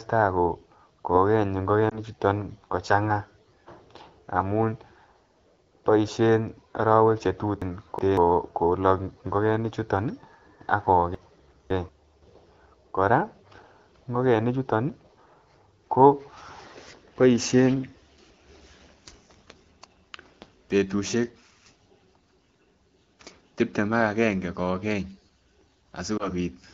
kotestai kokeny ingokenik chuton kochanga amun boishen orowek chetuteno koloki ingokenik chuton nii ak kokeny, Koraa ingokenik chuton nii ko boishen betushek tiptem ak agenge kokeny asikopit.